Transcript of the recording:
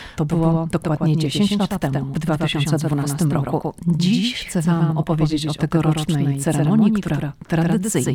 To było dokładnie 10 lat temu, w 2012 roku. Dziś chcę Wam opowiedzieć o tegorocznej ceremonii, która tradycyjnie